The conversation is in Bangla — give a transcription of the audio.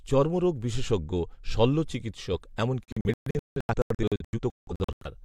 চর্মরোগ বিশেষজ্ঞ, শল্য চিকিৎসক এমনকী মেডিসিনের ডাক্তারদেরও যুক্ত করা দরকার